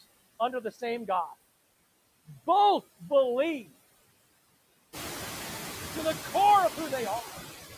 under the same God. Both believe to the core of who they are